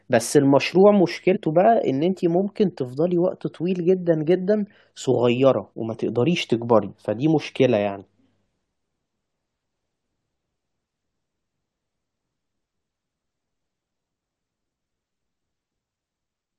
بس المشروع مشكلته بقى ان انتي ممكن تفضلي وقت طويل جدا جدا صغيرة وما تقدريش تكبري فدي مشكلة يعني